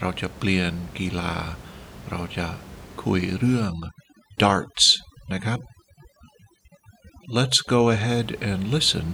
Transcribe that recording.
เราจะเปลี่ยนกีฬา เราจะคุยเรื่อง darts นะครับ Let's go ahead and listen